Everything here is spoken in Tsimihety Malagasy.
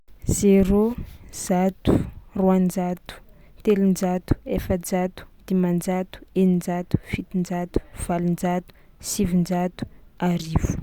Zéro, zato, roanjato, telonjato, efajato, dimanjato, eninjato, fitonjato, valonjato, sivinjato, arivo.